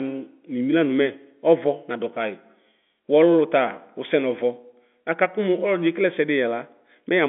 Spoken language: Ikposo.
mimi lanʋ mɛ ɔvɔ nadʋ kayi wʋ ɔlʋlʋ ta wʋsɛ nʋ ɔvɔ aka kʋmʋ ɔlɔdiɛ ekele ɛsɛ diyɛ la mɛyamʋ